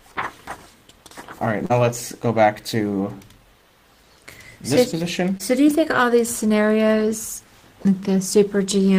All right, now let's go back to this so, position. So do you think all these scenarios, like the super